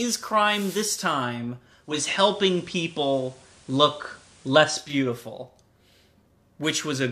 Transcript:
crime this time was helping people look less beautiful, which was a